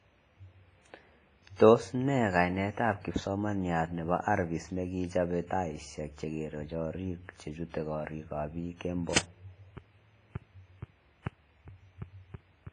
Tos nee kainet ab kipsomaniat nepo arvist nekichope taishek chekeree chorik che chute karik ab piik kemboi